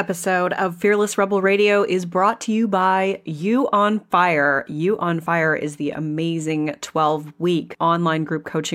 episode of Fearless Rebel Radio is brought to you by You on Fire. You on Fire is the amazing 12 week online group coaching